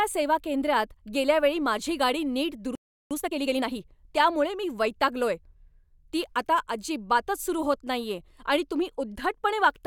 सेवा केंद्रात गेल्या वेळी माझी गाडी नीट दुरुस्त केली गेली नाही त्यामुळं मी वैतागलोय. ती आता अजिबातच सुरू होत नाहीये आणि तुम्ही उद्धटपणे वागताय,